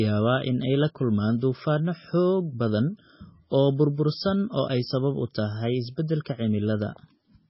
yaabaa in ay la kulmaan duufaano xoog badan oo burbursan oo ay sabab u tahay isbeddelka cimilada.